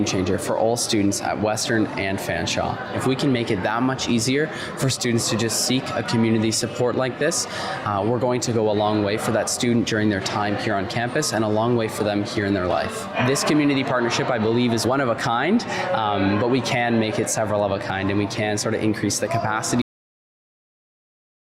changer for all students at Western and Fanshawe. If we can make it that much easier for students to just seek a community support like this, uh, we're going to go a long way for that student during their time here on campus and a long way for them here in their life. This community partnership, I believe, is one of a kind, um, but we can make it several of a kind and we can sort of increase the capacity our